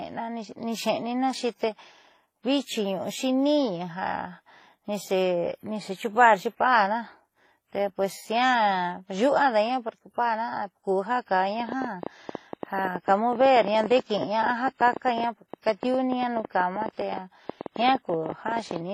tenixe'eninaxi te vichi ñu'uxi niiñi ja niixeechuparxi pa'ana tee pues jiaa yu'uadaaña porque pa'ana akuujaakaña ja ja ka moverña ndee ki'iña aja kaakaña porque kaatiuuña nuun cama te jiaa ku ja